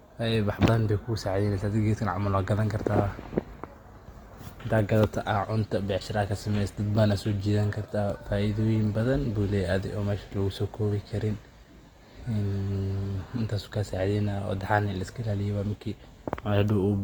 jidan kartaa melaha u